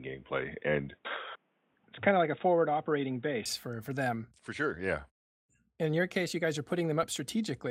gameplay, and it's kind of like a forward operating base for for them. For sure, yeah. In your case, you guys are putting them up strategically.